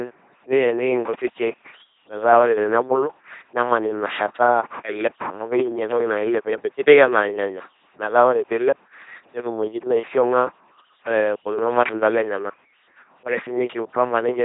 nieniki inkuti kiek meetaq ore tenebulu neman ina shata ailep amu keyieu ninye entoki nailep ipik enaa irnyanya metaa ore peilep netum iweitin neisiong'a eeh kulo matunda lenyenak ore sii kikamba nejia